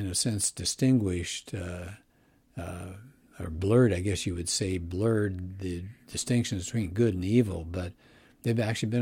a sense, distinguished. Uh, uh, or blurred, I guess you would say, blurred the distinctions between good and evil, but they've actually been